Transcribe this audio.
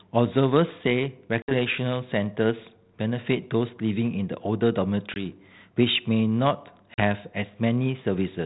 observers said recreational centres benefit those living in the older dormitory which may not have as many services